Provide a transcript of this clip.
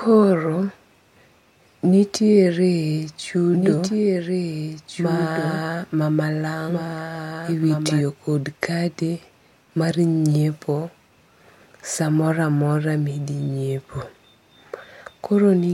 Koro nitiere chudo ma mamalang' e wi tiyo kod kadi mar nyiepo samoroamora ma ithi nyiepo, koro